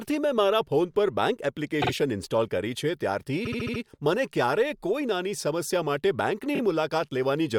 મેં મારા ફોન પર બેંક એપ્લિકેશન ઈન્સ્ટોલ કરી છે, ત્યારથી મને ક્યારેય કોઈ નાની સમસ્યા માટે બેંકની મુલાકાત લેવાની